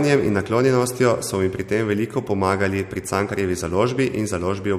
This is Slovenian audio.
in naklonjenostjo so mi pri tem veliko pomagali pri Cankarjevi založbi in založbi